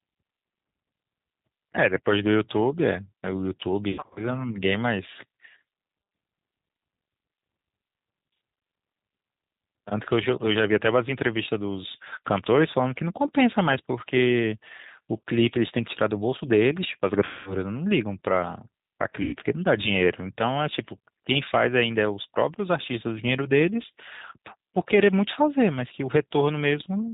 É, depois do YouTube, é. É O YouTube, e coisa, ninguém mais. Tanto que eu, já- eu já vi até umas entrevistas dos cantores falando que não compensa mais, porque o clipe eles têm que tirar do bolso deles, tipo, as gravadoras não ligam pra, pra clipe, porque não dá dinheiro. Então, é tipo, quem faz ainda é os próprios artistas, o dinheiro deles, p- por querer muito fazer, mas que o retorno mesmo não